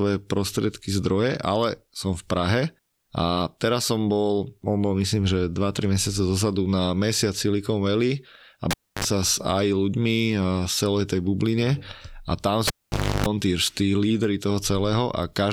prostriedky, zdroje, ale som v Prahe a teraz som bol, on bol myslím, že 2-3 mesiace dozadu na mesiac Silicon Valley a sa s aj ľuďmi a celej tej bubline a tam sú frontiers, tí lídry toho celého a každým